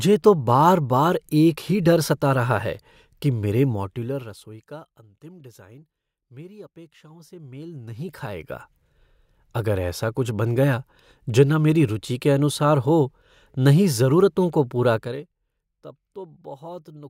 तो बार बार एक ही डर सता रहा है कि मेरे मॉड्यूलर रसोई का अंतिम डिज़ाइन मेरी अपेक्षाओं से मेल नहीं खाएगा। अगर ऐसा कुछ बन गया जो न मेरी रुचि के अनुसार हो न ही ज़रूरतों को पूरा करे, तब तो बहुत